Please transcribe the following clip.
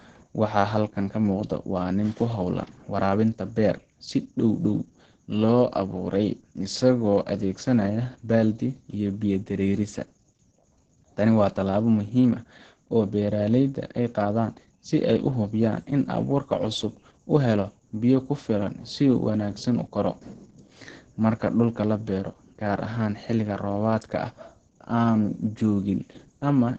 Waxa halkan ka muuqda waa nin ku hawlan waraabinta beer si dhow dhaw loo abuuray, isagoo adeegsanaya baaldi biyo-dareerisa. Tani waa tallaabo muhiim ah oo beeraleyda ay qaadaan si ay u hubiyaan in abuurka cusub uu helo biyo ku filan si uu si wanaagsan u koro. Marka dhul la beero, gaar ahaan xilli roobaadka aanu joogin ama